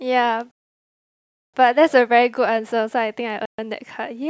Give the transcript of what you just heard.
ya but that's a very good answer so I think I earn that card